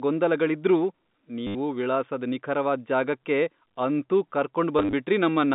ಗೊಂದಲಗಳಿದ್ರೂ ನೀವು ವಿಳಾಸದ್ ನಿಖರವಾದ್ ಜಾಗಕ್ಕೆ ಅಂತೂ ಕರ್ಕೊಂಡ್ ಬಂದ್ಬಿಟ್ರಿ ನಮ್ಮನ್ನ.